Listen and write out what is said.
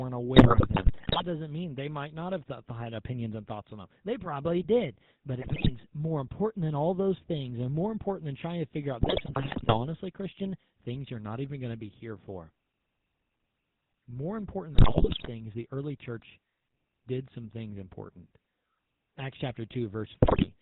weren't aware of them. That doesn't mean they might not have th- had opinions and thoughts on them. They probably did. But it means more important than all those things and more important than trying to figure out this and that. And honestly, Christian, things you're not even going to be here for. More important than all those things, the early church did some things important. Acts chapter 2, verse 40.